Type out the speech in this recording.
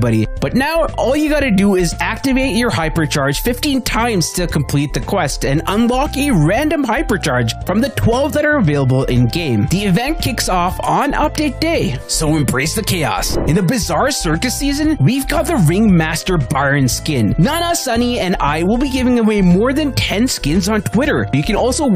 But now all you gotta do is activate your hypercharge 15 times to complete the quest and unlock a random hypercharge from the 12 that are available in game. The event kicks off on update day, so embrace the chaos. In the bizarre circus season, we've got the Ringmaster Byron skin. Nana, Sunny, and I will be giving away more than 10 skins on Twitter. You can also